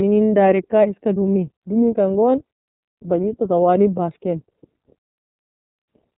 minin dareika eska dumie, dumikan goon bagnita tawalig basskein.